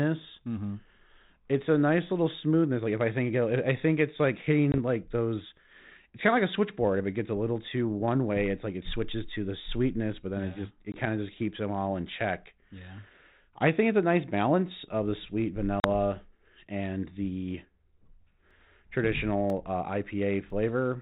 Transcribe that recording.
Mm-hmm it's a nice little smoothness. Like if I think it, I think it's like hitting like those. It's kind of like a switchboard. If it gets a little too one way, it's like it switches to the sweetness, but then yeah. it just it kind of just keeps them all in check. Yeah, I think it's a nice balance of the sweet vanilla and the traditional uh, IPA flavor.